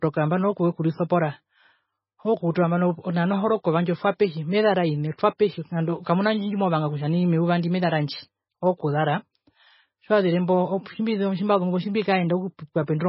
nambano ookurisopora ooku uta nambano onana ohorokova ndji otwa pehi, mezara ine, otwapehi, mezara ine, otwapehi nganda okamuna indji ndjimovanga kutja nai meyuva ndi mezara ndji. ookuzara, tjiwazirembo tjimbazumbo otjimbikaenda ookukapendura